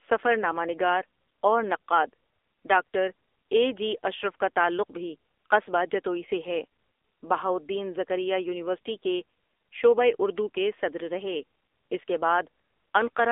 سفر نامہ نگار اور نقاد ڈاکٹر اے جی اشرف کا تعلق بھی قصبہ جتوئی سے ہے بہاؤ الدین زکریا یونیورسٹی کے شعبہ اُردو کے صدر رہے اس کے بعد انقرہ